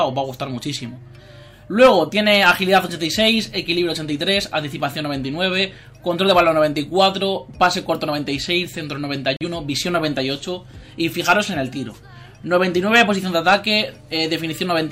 os va a gustar muchísimo. Luego tiene agilidad 86, equilibrio 83, anticipación 99, control de balón 94, pase corto 96, centro 91, visión 98 y fijaros en el tiro. 99 posición de ataque, definición